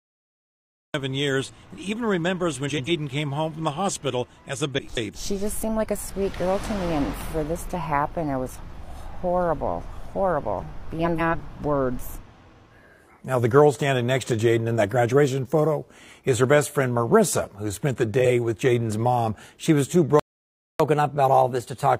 27 years and even remembers when Jayden came home from the hospital as a baby. She just seemed like a sweet girl to me, and for this to happen, it was horrible, horrible, beyond words. Now, the girl standing next to Jayden in that graduation photo is her best friend Marissa, who spent the day with Jayden's mom. She was too broken up about all of this to talk